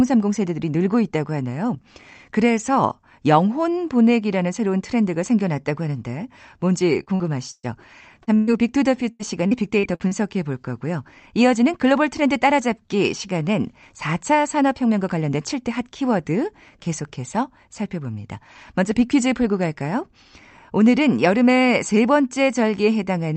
2030 세대들이 늘고 있다고 하나요 그래서 영혼 보내기라는 새로운 트렌드가 생겨났다고 하는데 뭔지 궁금하시죠? 잠시 후 빅투더 퓨처 시간에 빅데이터 분석해 볼 거고요. 이어지는 글로벌 트렌드 따라잡기 시간엔 4차 산업혁명과 관련된 7대 핫 키워드 계속해서 살펴봅니다. 먼저 빅퀴즈 풀고 갈까요? 오늘은 여름의 세 번째 절기에 해당하는